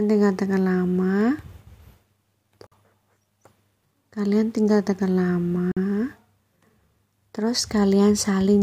tinggal tekan lama, kalian tinggal tekan lama, terus kalian salin